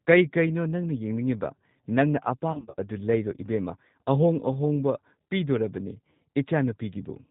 ꯀꯩ ꯀꯩꯅꯣ ꯅꯪꯅ ꯌꯦꯡꯅꯤꯡꯉꯤꯕ ꯅꯪꯅ ꯑꯄꯥꯝꯕ ꯑꯗꯨ ꯂꯩꯔꯣ ꯏꯕꯦꯝꯃ ꯑꯍꯣꯡ ꯑꯍꯣꯡꯕ ꯄꯤꯗꯣꯔꯕꯅꯤ ꯏꯆꯥ ꯅꯨꯄꯤꯒꯤꯕꯨ꯫